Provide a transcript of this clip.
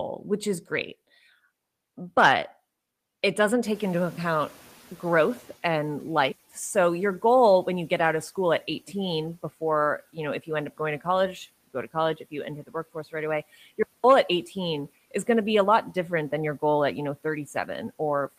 goal, which is great. But it doesn't take into account growth and life. So your goal when you get out of school at 18 before, you know, if you end up going to college, you go to college, if you enter the workforce right away, your goal at 18 is going to be a lot different than your goal at, you know, 37 or